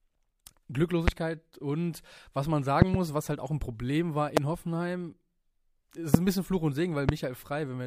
Glücklosigkeit und was man sagen muss, was halt auch ein Problem war in Hoffenheim, es ist ein bisschen Fluch und Segen, weil Michael Frei, wenn wir